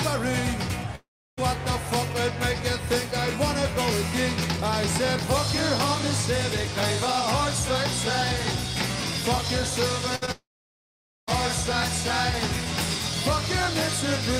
Subaru. what the fuck would make it I said, fuck your Honda Civic, I have a horse that side. Fuck your Subaru, horse that side. Fuck your Mitsubishi,